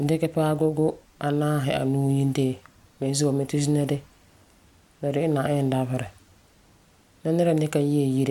dikɛ paɛ gogo anaasi anuu Yindeon beni zuo ba mi ti zina de, la de'e Na'ayinɛ dabeserɛ. Nɛnɛra ni yee yire.